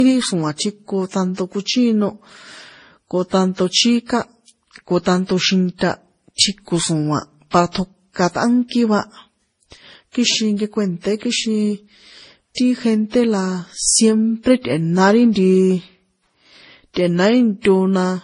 ri xro̱an tjiko tanto kochíno, ko tanto chíká, ko tanto xi̱nta tjiko xro̱a̱n, para ṭjoka tꞌánkí va, kixin nkekuènṭé kixin, ti gente la, siempre tꞌe̱na ri ntiii, tꞌe̱na ri nto na,